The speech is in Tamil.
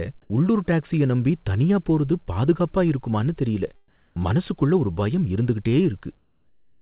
உள்ளூர் டாக்ஸிய நம்பி தனியா போறது பாதுகாப்பா இருக்குமான்னு தெரியல. மனசுக்குள்ள ஒரு பயம் இருந்துகிட்டே இருக்கு.